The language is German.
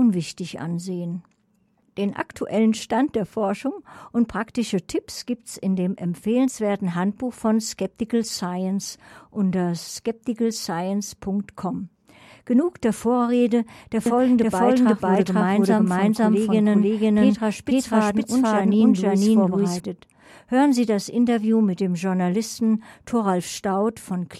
unwichtig ansehen. Den aktuellen Stand der Forschung und praktische Tipps gibt's in dem empfehlenswerten Handbuch von Skeptical Science unter skepticalscience.com. Genug der Vorrede. Der folgende Beitrag wurde gemeinsam von Kolleginnen Petra Spitzfaden und Janine Luis vorbereitet. Hören Sie das Interview mit dem Journalisten Thoralf Staud von